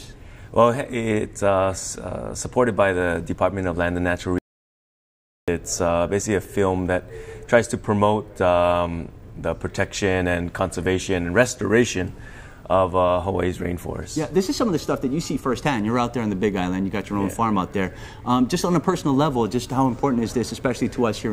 Well, it's uh, uh, supported by the Department of Land and Natural it's uh, basically a film that tries to promote um, the protection and conservation and restoration of uh, Hawaii's rainforest. Yeah, this is some of the stuff that you see firsthand. You're out there on the Big Island, you got your own yeah. farm out there. Um, just on a personal level, just how important is this, especially to us here